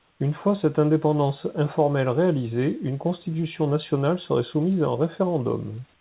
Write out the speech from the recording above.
Une fois cette indépendance informelle réalisée, une constitution nationale serait soumise à un référendum.